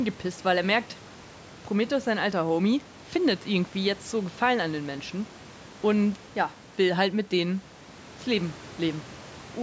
angepisst, weil er merkt, Prometheus, sein alter Homie, findet irgendwie jetzt so Gefallen an den Menschen und ja, will halt mit denen das Leben leben.